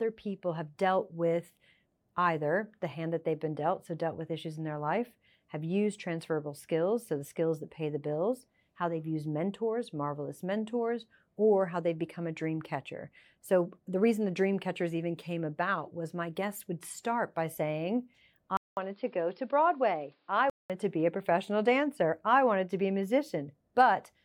people have dealt with either the hand that they've been dealt so dealt with issues in their life have used transferable skills so the skills that pay the bills how they've used mentors marvelous mentors or how they've become a dream catcher so the reason the dream catchers even came about was my guests would start by saying I wanted to go to Broadway. I wanted to be a professional dancer. I wanted to be a musician, but